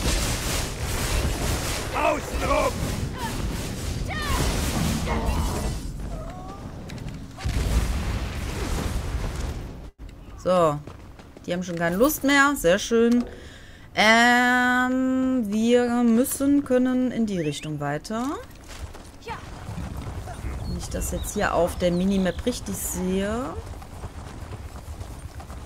So. Die haben schon keine Lust mehr. Sehr schön. Ähm, wir müssen können in die Richtung weiter. Wenn ich das jetzt hier auf der Minimap richtig sehe.